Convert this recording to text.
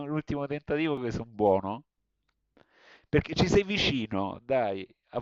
un ultimo tentativo che sono buono. Perché ci sei vicino, dai. A